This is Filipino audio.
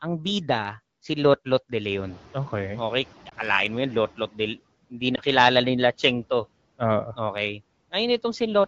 ang bida, si Lotlot de Leon. Okay. Okay, akalain mo yun, Lotlot de Hindi nakilala nila Cheng to. Uh. Okay. Ngayon itong si